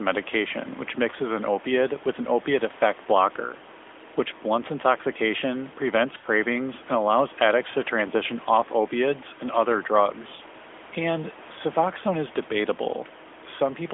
medication which mixes an opiate with an opiate effect blocker, which blunts intoxication, prevents cravings, and allows addicts to transition off opioids and other drugs. And Suboxone is debatable. Some people